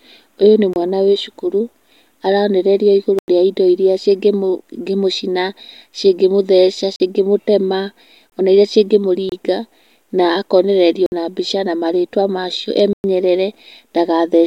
Ũyũ nĩ mwana wĩ cũkũrũ ararĩrĩria igũrũ ria ĩndo irĩa ingĩ mũcĩna, cingĩmũtheca , ,cingĩmũtema ona irĩa cingĩmũringa na akonererĩo na mbica na marĩtwa macio emenyerere ndagathecwo